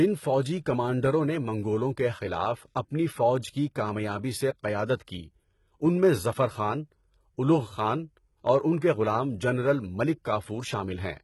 جن فوجی کمانڈروں نے منگولوں کے خلاف اپنی فوج کی کامیابی سے قیادت کی ان میں ظفر خان، اُلُغ خان اور ان کے غلام جنرل ملک کافور شامل ہیں۔